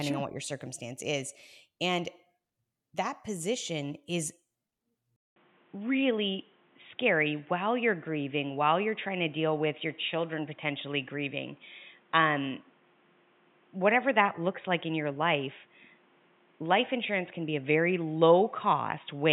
sure. on what your circumstance is. And that position is really scary while you're grieving, while you're trying to deal with your children potentially grieving. Um, whatever that looks like in your life, life insurance can be a very low cost